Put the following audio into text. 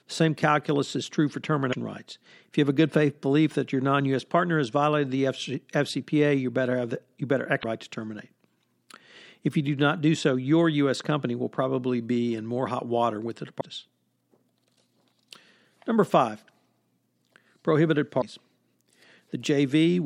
The same calculus is true for termination rights. If you have a good faith belief that your non U.S. partner has violated the FC- FCPA, you better, have the, you better right to terminate. If you do not do so, your U.S. company will probably be in more hot water with the Department Justice. Number five, prohibited parties. The JV